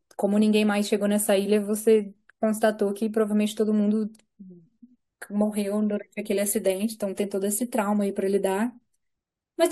como ninguém mais chegou nessa ilha, você constatou que provavelmente todo mundo morreu durante aquele acidente, então tem todo esse trauma aí pra lidar. Mas